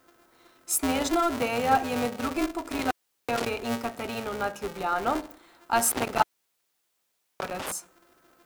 Snežna odeja je med drugim pokrila in Katarino nad Ljubljano, a